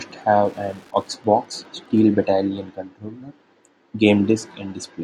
have an Xbox, Steel Battalion controller, game disc and display.